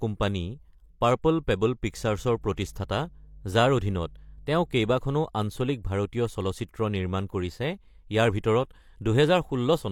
company Purple Pebble পিকচাৰৰ প্ৰতিষ্ঠাতা, যাৰ অধীনত তেওঁ কেইবাখনো আঞ্চলিক ভাৰতীয় চলচ্চিত্ৰ নিৰ্মাণ কৰিছে, ইয়াৰ ভিতৰত ২০১৬